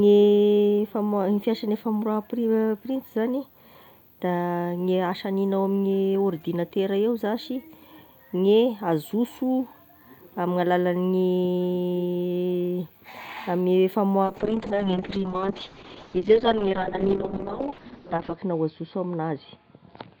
gne famoaha- fomba fiasagne famoaha prin a- printy zany, da gne asa haninao amin'ny e ordinatera eo zashy gne azoso amign'alalagn'ny ame famoaha printy na gn'imprimanty, izay zany gne raha naninao gn'amignao, da afakinao azoso aminazy.